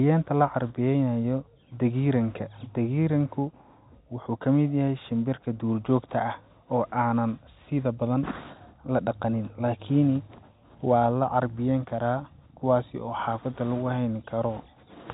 Carbiyenta la carbiyeynayo dhagiiranka dhagiiranku waxuu kamid yahay shimbirka duur joogta ah oo aanan sida badan ladaqanin lakini waa la carbiyeen karaa kuwaasi oo xafada lagu heyni karo.